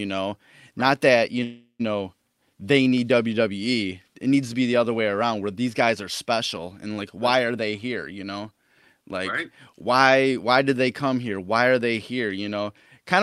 you know. Not that, you know, they need WWE. It needs to be the other way around where these guys are special and like why are they here, you know? Like right. why why did they come here? Why are they here, you know? Kind